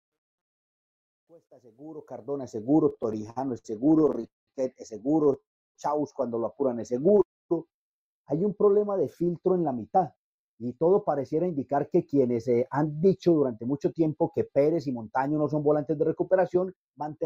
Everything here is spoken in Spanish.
defensa. Cuesta es seguro, Cardona es seguro, Torijano es seguro, Riquet es seguro, Chaus cuando lo apuran es seguro. Hay un problema de filtro en la mitad y todo pareciera indicar que quienes eh, han dicho durante mucho tiempo que Pérez y Montaño no son volantes de recuperación van